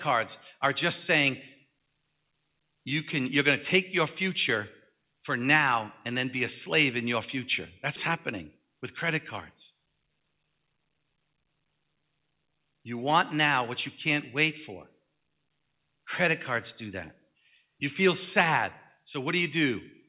cards are just saying you can you're going to take your future for now and then be a slave in your future. That's what's happening with credit cards. You want now what you can't wait for. Credit cards do that. You feel sad. So what do you do?